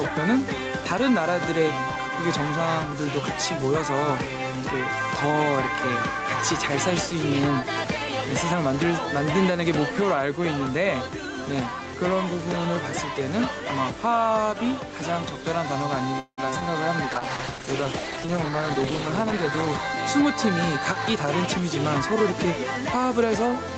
목표는 다른 나라들의 각국의 정상들도 같이 모여서 더 이렇게 같이 잘 살 수 있는 세상을 만들, 만든다는 게 목표로 알고 있는데 네, 그런 부분을 봤을 때는 아마 화합이 가장 적절한 단어가 아닌가 생각을 합니다. 저희가 기념 음반을 녹음을 하는데도 20팀이 각기 다른 팀이지만 서로 이렇게 화합을 해서